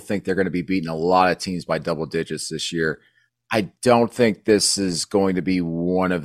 think they're going to be beating a lot of teams by double digits this year. I don't think this is going to be one of